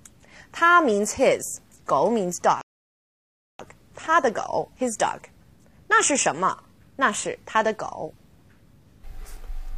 他 means his，狗 means dog，他的狗 his dog。那是什么？那是他的狗。